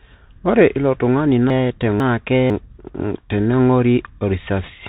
Ore ilo tungani naa keye tenengori orisasi.